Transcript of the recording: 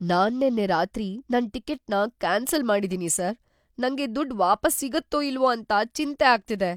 ನಾನ್ ನೆನ್ನೆ ರಾತ್ರಿ ನನ್ ಟಿಕೆಟ್‌ನ ಕ್ಯಾನ್ಸಲ್‌ ಮಾಡಿದೀನಿ ಸರ್. ನಂಗೆ ದುಡ್ಡ್ ವಾಪಸ್‌ ಸಿಗತ್ತೋ ಇಲ್ವೋ ಅಂತ ಚಿಂತೆ ಆಗ್ತಿದೆ.